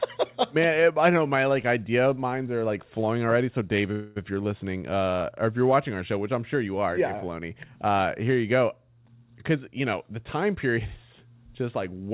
man, eh, I know my like idea minds are like flowing already. So Dave, if you're listening, uh, or if you're watching our show, which I'm sure you are, yeah. Dave uh, here you go. Because you know the time period is just like when